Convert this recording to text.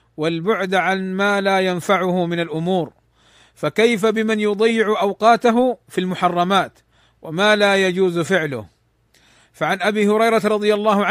والبعد عن ما لا ينفعه من الامور فكيف بمن يضيع اوقاته في المحرمات وما لا يجوز فعله فعن ابي هريره رضي الله